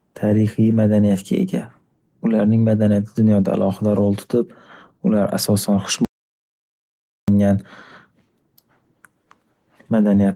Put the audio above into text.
tarixiy madaniyatga ega. Ularning madaniyati dunyoda alohida rol tutib, ular asosan asoslangan madaniyatli